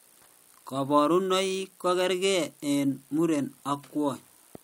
Kabarunoik kokergei en muren ak kwonyik